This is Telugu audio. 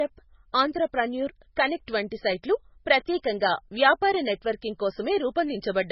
ఆంత్రప్రన్యూర్ కనెక్ట్ వంటి సైట్లు ప్రత్యేకంగా వ్యాపార నెట్వర్కింగ్ కోసమే రూపొందించబడ్డవి.